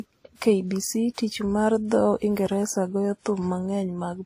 KBC) Tich mar dho Ingresa goyo thum mang�eny mag